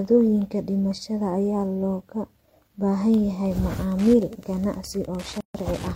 Shahaadooyinka dhimashada ayaa looga baahan yahay macaamil ganacsi oo sharci ah.